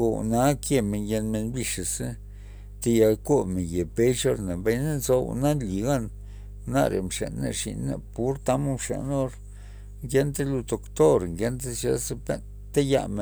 jwa'na kemen yen men bixa taya komen ye pex or mbay kon jwa'na nlina gan nare mxen naxi purta tamod mxena or ngenta lud doktor ngenta zyasa benta yamen